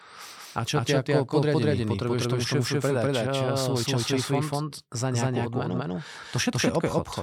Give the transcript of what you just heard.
A čo ty ako podriadený? Potrebuješ tomu šéfovi predať eh, svoj časový fond za nejakú odmenu? To všetko je obchod.